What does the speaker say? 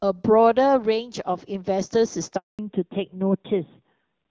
a broader range of investors is starting to take notice